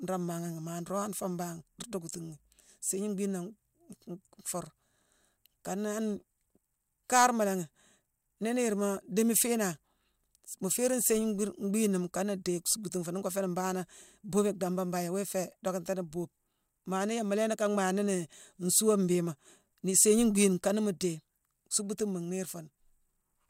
maagha ghi. Maa nroog han foo mbangh nruu dockatu ghi. Séégne mbhiina-n-nfuur. Akaana han kaarma laanghi nii niirma déémi fii nangh, mu féérine sééyigna mbur-mbhiina, nkana idééye suuckbutung foo. Nii ngoo fééni mbangh nangh boobiyone dhambak mbangh yééwo yéé féé-docka déétaani boobe. Maa nii yaama lééni ka mhaaka mhaane nini nsuua mbiibima, nii sééyigne mbhiine, nakana mu dééye suukcbutune mhu nhiir fune